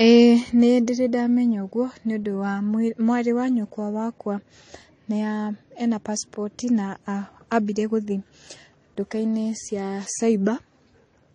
Ĩĩĩĩ nĩ ndĩrĩ ndamenya uguũ nĩ ũndũ wa mwarĩ wa nyũkwa wakwa nĩe ena passport ambire gũthiĩ ndukainĩ cia cyber,